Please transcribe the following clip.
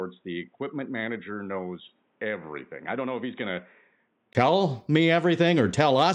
the equipment manager knows everything. I don't know if he's going to tell me everything or tell